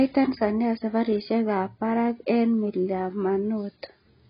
Tanzania safarisiek ab parak eng milamanoto.